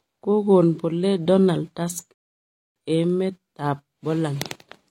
Kokon polet Donald Tusk en met ab Poland